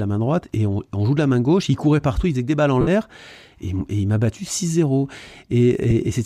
la main droite, et on, on, joue de la main gauche, il courait partout, il faisait que des balles en l'air, et, il m'a battu 6-0. Et, c'était